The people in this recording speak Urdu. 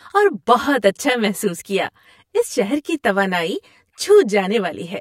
اور بہت اچھا محسوس کیا۔ اس شہر کی توانائی چھو جانے والی ہے۔